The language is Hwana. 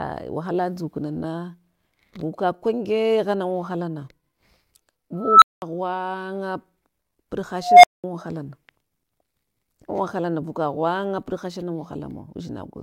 ai wahala ndzuk nana vuka kwangyehana an wahalana, ghwanga puɗ hashana wahalana, an wahalana vuka ghwanga puɗ hashana an wahalana, an wahalana mauva udzina gwoz,